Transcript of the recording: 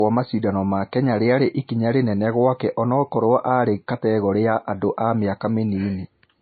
mashidano ma kenya....yarĩ ikinya rĩnene gwaka ũnũkorwo yarĩ kategore ya andũ a mĩaka mĩnini.